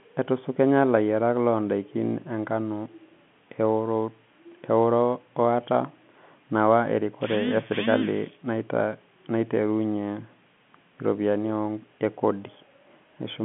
Etusukenya layiarak loodaiki enkanu erotuata naawa erikore esirkali naiterunye iropiyiani e kodi